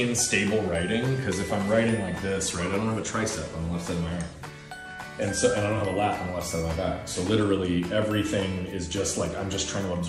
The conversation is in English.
unstable riding because if I'm riding like this, right, I don't have a tricep on the left side of my arm and so and I don't have a lat on the left side of my back. So literally everything is just like I'm just trying to